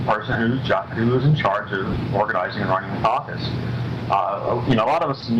person who is who was in charge of organizing and running the caucus. Uh, you know, a lot of us